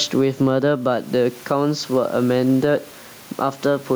with murder but the counts were amended after police